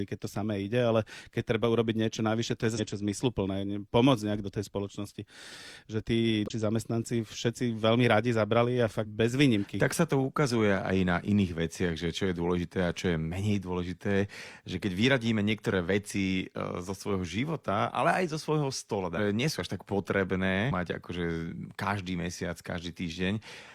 keď to samé ide, ale keď treba urobiť niečo navyše, to je niečo zmysluplné, pomôcť nejak do tej spoločnosti. Že tí zamestnanci, všetci veľmi veľmi radi zabrali a fakt bez výnimky. Tak sa to ukazuje aj na iných veciach, že čo je dôležité a čo je menej dôležité, že keď vyradíme niektoré veci e, zo svojho života, ale aj zo svojho stola, ktoré nie sú až tak potrebné mať akože každý mesiac, každý týždeň,